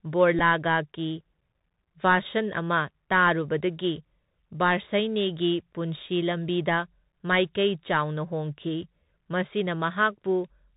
ꯕꯣꯔꯂꯥꯒꯀꯤ ꯚꯥꯁꯟ ꯑꯃ ꯇꯥꯔꯨꯕꯗꯒꯤ ꯕꯥꯔꯁꯩꯅꯦꯒꯤ ꯄꯨꯟꯁꯤ ꯂꯝꯕꯤꯗ ꯃꯥꯏꯀꯩ ꯆꯥꯎꯅ ꯍꯣꯡꯈꯤ, ꯃꯁꯤꯅ ꯃꯍꯥꯛꯄꯨ